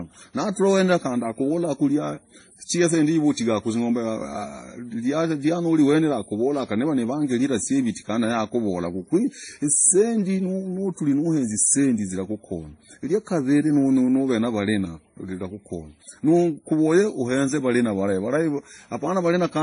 natura iwenira kande akovolaku irya, chigira sainde yive utigari kuzingombe. ryanyori wenira akovola kari niva nivangeri yira siviti kande akovolaku. kwi izisendi nuturi mno izisendi zirakokonya irwakavire noveye navarina rirakokonya. na kove ohenze avarina avarahe apana kande